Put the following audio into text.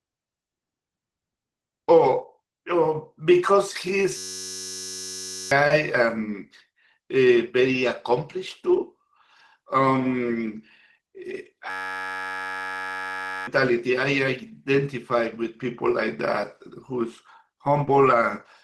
Oh, oh, because he's guy and uh, very accomplished too. Um, eh, mentality. I identify with people like that who's humble and,